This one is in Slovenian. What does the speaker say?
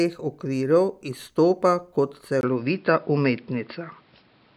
teh okvirov izstopa kot celovita umetnica.